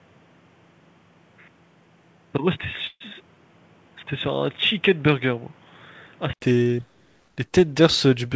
bah, moi, c'était su- c'était sur un chicken burger, moi. Ah, c'était... Les tenders euh, du